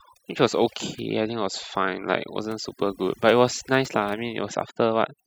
it was okay I think was fine like wasn't super good but it was nice lah I mean you after [what]